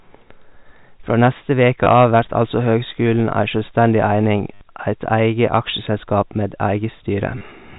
Frå neste veke av vert altså høgskulen ei sjølvstendig eining, eit eige aksjeselskap med eige styre.